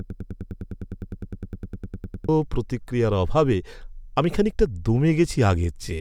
ক্ষেত্রে প্রতিক্রিয়ার অভাবে আমি খানিকটা দমে গেছি আগের চেয়ে।